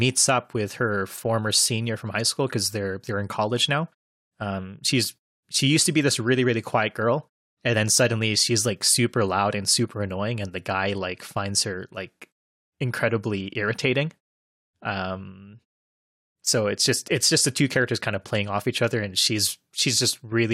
meets up with her former senior from high school because they're they're in college now. Um, she's she used to be this really really quiet girl, and then suddenly she's like super loud and super annoying, and the guy like finds her like incredibly irritating. Um, so it's just it's just the two characters kind of playing off each other, and she's she's just really